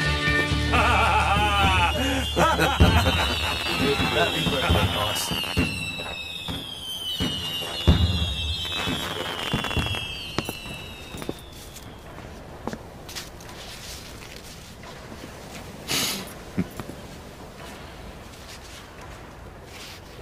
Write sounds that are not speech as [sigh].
[laughs] Happy birthday, boss.